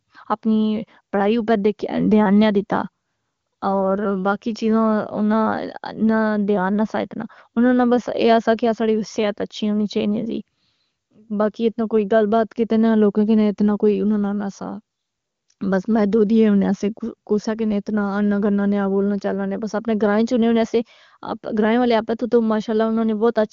اپنی پڑھائی اوپر دھیان نیا دیتا، اور باقی چیزاں نہ اوناں اناں دیھان نہ سا اتنا، اناں ںہ بس اے آسا کہ ساڈی بس صحت اچھی ہونی چيني، باقی اتنا کوئی گل بات کیتا ناں لوکاں کی نہ اتنا کوئی انان نہ سا، بس محدودیہ ہونے آسے، کوسا کی نہ اتنا انّا گنّا نیا بولنا چالنا نیا، بس اپنے گھراں اچ ہونے ہونے آسے، گراۓ والے آپے تو ماشاءاللہ انں نے بہت